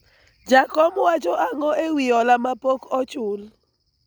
jakom wacho ang'o ewi hola mapok ochul ?